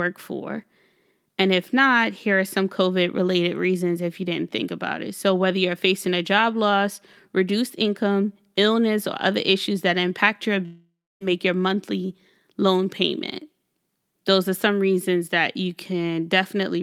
work for. And if not, here are some COVID related reasons if you didn't think about it. So, whether you're facing a job loss, reduced income, illness, or other issues that impact your make your monthly loan payment those are some reasons that you can definitely